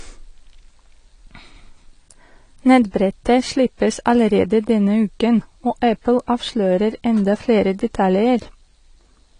Nettbrettet slippes allerede denne uken, og Apple avslører enda flere detaljer.